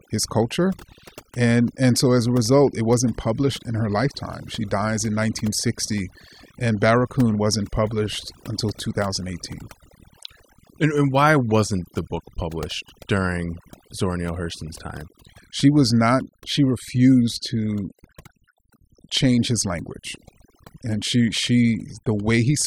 his culture. And, and so as a result, it wasn't published in her lifetime. She dies in 1960, and Barracoon wasn't published until 2018. And, and why wasn't the book published during Zora Neale Hurston's time? She was not, she refused to change his language. And she, she, the way he